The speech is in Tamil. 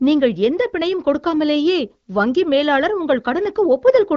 நீங்கள் எந்த பிணையும் கொடுக்காமலேயே வங்கி மேலாளர் உங்கள் கடனுக்கு ஒப்புதல்